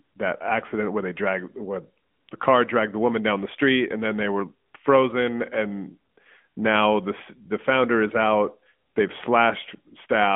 that accident where they dragged where the car dragged the woman down the street, and then they were frozen, and now the the founder is out. They've slashed staff,